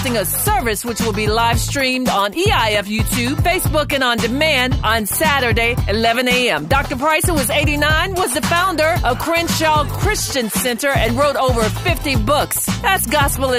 a service which will be live streamed on EIF YouTube, Facebook, and on demand on Saturday, 11 a.m. Dr. Price, who was 89, was the founder of Crenshaw Christian Center and wrote over 50 books. That's gospel